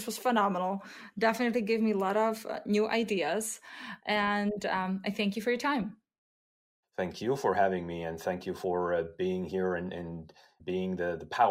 was phenomenal. Definitely gave me a lot of uh, new ideas. And um, I thank you for your time. Thank you for having me, and thank you for uh, being here and, and being the, the power